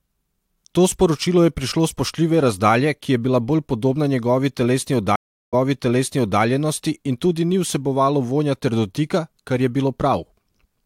To sporočilo je prišlo s spoštljive razdalje, ki je bila bolj podobna njegovi telesni oddaljenosti, in tudi ni vsebovalo vonja ter dotika, kar je bilo prav.